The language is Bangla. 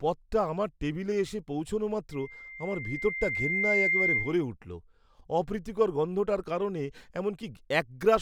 পদটা আমার টেবিলে এসে পৌঁছনো মাত্র আমার ভিতরটা ঘেন্নায় একেবারে ভরে উঠল। অপ্রীতিকর গন্ধটার কারণে এমনকি এক গ্রাসও